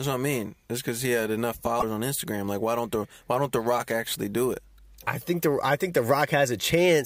That's what I mean. It's because he had enough followers on Instagram. Like, why don't the why don't the Rock actually do it? I think the I think the Rock has a chance,